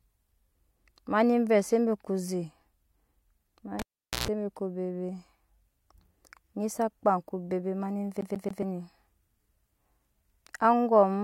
mane vve se be oko oze mane be oke bebet anyi sa kpa oko bebt mane vɛ ni angom